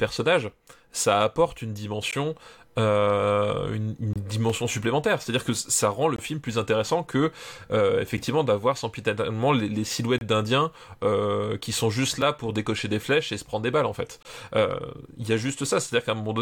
personnages, ça apporte une dimension euh, une, dimension supplémentaire. C'est-à-dire que ça rend le film plus intéressant que, euh, effectivement, d'avoir sempiternellement les, les silhouettes d'Indiens euh, qui sont juste là pour décocher des flèches et se prendre des balles, en fait. Il y a juste ça. C'est-à-dire qu'à un moment